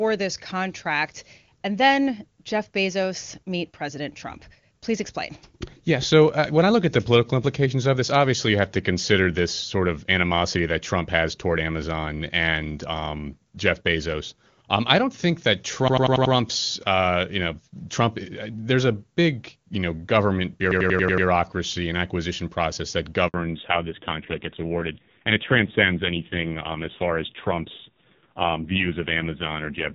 this contract, and then Jeff Bezos meet President Trump. Please explain. Yeah, so uh, when I look at the political implications of this, obviously you have to consider this sort of animosity that Trump has toward Amazon and um, Jeff Bezos. Um, I don't think that Trump's, uh, you know, Trump, uh, there's a big, you know, government bureaucracy and acquisition process that governs how this contract gets awarded. And it transcends anything um, as far as Trump's um, views of Amazon or Jeff